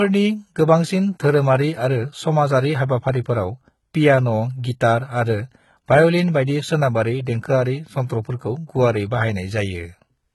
गोबांसिन धोरोमारि आरो सामजारि हाबाफारिफोराव पियान', गिटार आरो वायलिन बायदि सोनाबारि देंखोआरि जन्त्र'फोरखौ गुवारै बाहायनाय जायो।